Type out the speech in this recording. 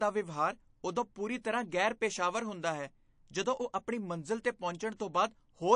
ਦਾ ਵਿਵਹਾਰ ਉਦੋਂ ਪੂਰੀ ਤਰ੍ਹਾਂ ਗ਼ੈਰ ਪੇਸ਼ਾਵਰ ਹੁੰਦਾ ਹੈ ਜਦੋਂ ਉਹ ਆਪਣੀ ਮੰਜ਼ਿਲ 'ਤੇ ਪਹੁੰਚਣ ਤੋਂ ਬਾਅਦ ਹੋਰ